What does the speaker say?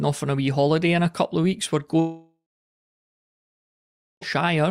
off on a wee holiday in a couple of weeks. We're going Nottinghamshire.